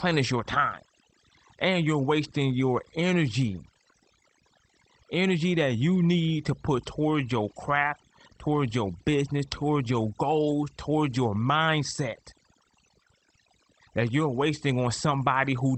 replenish your time. And you're wasting your energy. Energy that you need to put towards your craft, towards your business, towards your goals, towards your mindset. That you're wasting on somebody who